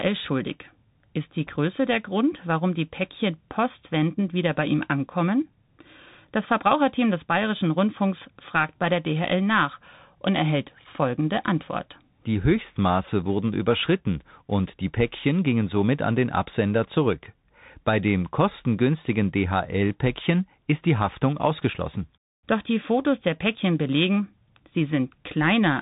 schuldig. Ist die Größe der Grund, warum die Päckchen postwendend wieder bei ihm ankommen? Das Verbraucherteam des Bayerischen Rundfunks fragt bei der DHL nach und erhält folgende Antwort. Die Höchstmaße wurden überschritten und die Päckchen gingen somit an den Absender zurück. Bei dem kostengünstigen DHL-Päckchen ist die Haftung ausgeschlossen. Doch die Fotos der Päckchen belegen, sie sind kleiner